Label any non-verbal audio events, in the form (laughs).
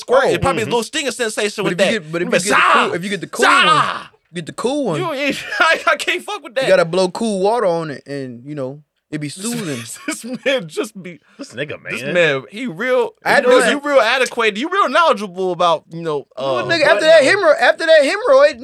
squirt. Oh, it probably mm-hmm. a little stinging sensation but with that. Get, but if you, get the cool, if you get the cool one, get the cool one. You, (laughs) I can't fuck with that. You gotta blow cool water on it, and you know it be soothing. (laughs) this man just be this nigga man. This man, he real. I you, know, you real adequate. You real knowledgeable about you know. Uh, well, nigga, after that hemorrhoid, after that hemorrhoid,